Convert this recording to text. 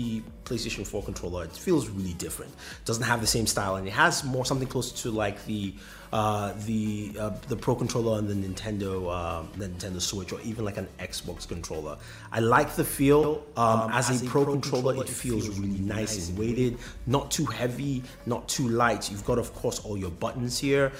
the PlayStation 4 controller, it feels really different. It doesn't have the same style, and it has more something close to like the uh, the uh, the Pro controller and the Nintendo uh, the Nintendo Switch, or even like an Xbox controller. I like the feel. Um, as a pro controller, it feels really nice and weighted, not too heavy, not too light. You've got, of course, all your buttons here.